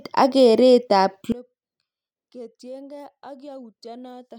ak keret ab Klopp ketyenge ak youtyon noton